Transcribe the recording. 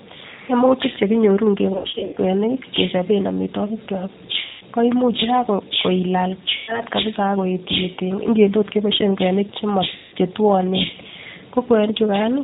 Ngemutik chekonyoru ngeboishen kwenik kii kechoben omitwokik kyok ko imuch yekailal kabisa ak koyet iyet ingele ot keboishen kwenik chetwonen ko kwenik chukan